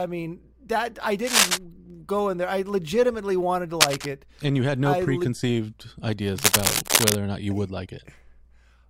mean that I didn't go in there. I legitimately wanted to like it. And you had no I preconceived le- ideas about whether or not you would like it.